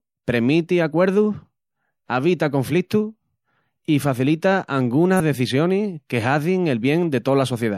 premiti acuerdus, avita conflitus i facilita angunas dezisionis que hazin el bien de tola sociedá.